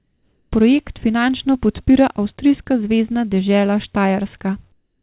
Projekt finančno podpira avstrijska zvezna dežela Štajerska.